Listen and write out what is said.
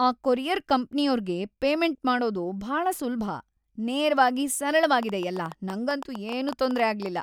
ಆ ಕೊರಿಯರ್‌ ಕಂಪ್ನಿಯೋರ್ಗೆ ಪೇಮೆಂಟ್ ಮಾಡೋದು ಭಾಳ ಸುಲ್ಭ. ನೇರವಾಗಿ, ಸರಳವಾಗಿದೆ ಎಲ್ಲ, ನಂಗಂತೂ ಏನೂ ತೊಂದ್ರೆ ಆಗ್ಲಿಲ್ಲ.